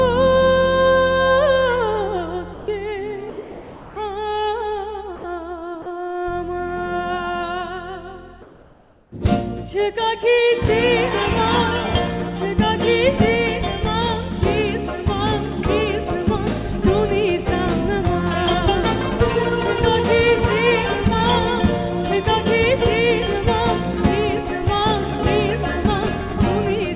주가 기지가